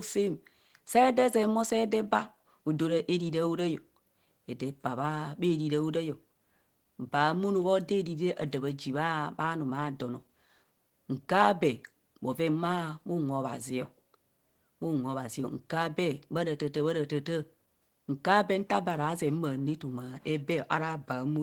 rofem see dee zemo see dee baa odoo ra an iri aaroi o edee pss bhaa ariri aaroi o bahumono bho doo ariri adaa ji bha numea don nkạạ bee bhoven munwe obhazi o, bhu nwe obhazi nkạạ bee bha ratata bha ratata, nkạạ bee nta bee ara zee bha rotata bha ratata. nkạạ bee nta bee ara zee bha nu etoma ebee araa bahumuno